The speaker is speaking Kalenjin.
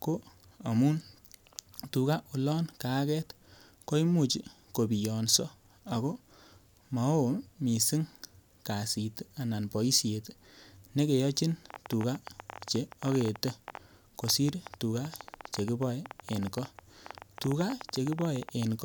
ko amun tuga oloon kaa get ko Imuch kobiyoso ako maoo mising kasit anan boisiet nekeyochin tuga Che agete kosir tuga Che kiboe en goo tuga chekiboe en